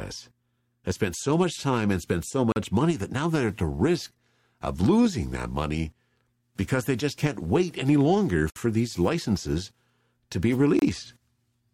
have spent so much time and spent so much money that now they're at the risk of losing that money because they just can't wait any longer for these licenses to be released.